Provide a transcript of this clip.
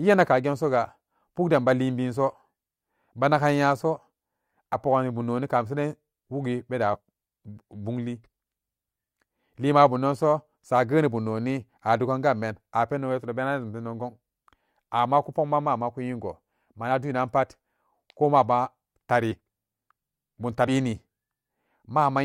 Eyenakkagensoga pukden balin binso banagan nyaso a pogani bum noni kamasanan wugi beda bumli lima bumdonso sageni bum noni a dugan gamben a ama ku pokman ma'ama kunyingo mana dinan pat ko maban tari bun tat bini ma'ama